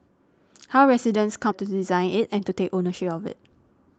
how residents come to design it and to take ownership of it